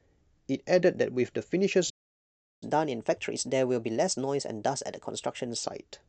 IT added that with the finishes done in factories there will be less noise and dust at the construction site